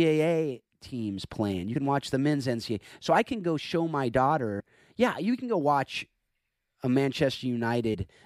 NCAA teams playing. You can watch the men's NCAA. So I can go show my daughter. Yeah, you can go watch a Manchester United